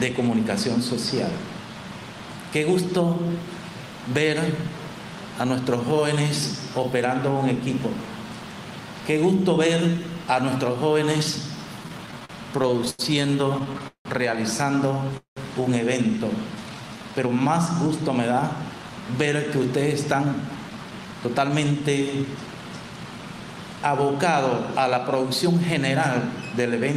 de comunicación social. Qué gusto ver a nuestros jóvenes operando un equipo. Qué gusto ver a nuestros jóvenes produciendo, realizando un evento. Pero más gusto me da ver que ustedes están totalmente abocados a la producción general del